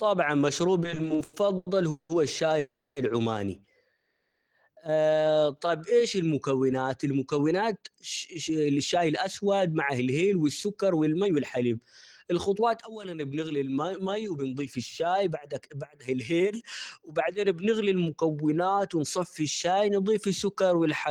طبعًا مشروبي المفضل هو الشاي العماني طب إيش المكونات؟ المكونات -الش- الشاي الأسود معه الهيل ،والسكر ،والمي ، والحليب ،الخطوات أولًا بنغلي -الم-المي وبنضيف الشاي ، -بعد- بعده الهيل ،بعدين بنغلي المكونات ،ونصفي الشاي ،نضيف السكر